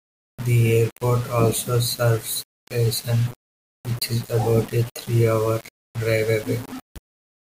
The airport also serves Rason, which is about a three-hour drive away.